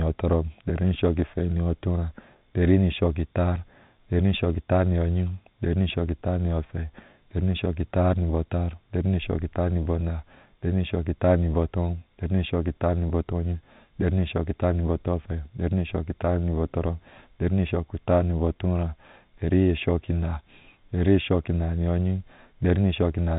niyɔɔ tɔrɔk, dari ni shukifei niyɔɔ túrá, dari ni shukiter dari ni shukitar niyɔɔ nyiŋ tari ni shukitar are, dari ai shuki itar nibɔɔ atɔɔ dari ni shukitar nibɔo tɔnyiŋ, dari ni shukitar niyɔɔ tɔfei dari ni shuku tar nibɔɔ tɔrɔk, dari ni shukitar niyɔɔ tura, dara ni shukina dari ni shukina nyɔɔ nyiŋ, dari shukina